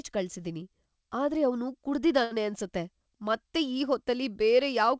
ಕಳ್ಸಿದೀನಿ‌, ಆದ್ರೆ ಅವ್ನು ಕುಡ್ದಿ‌ದಾನೆ ಅನ್ಸತ್ತೆ ಮತ್ತೆ ಈ ಹೊತ್ತಲ್ಲಿ ಬೇರೆ ಯಾವ್